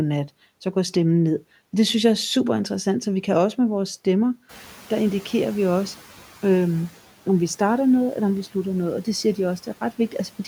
godnat, så går stemmen ned. Og det synes jeg er super interessant, så vi kan også med vores stemmer, der indikerer vi også, øhm, om vi starter noget, eller om vi slutter noget. Og det siger de også, det er ret vigtigt, altså, fordi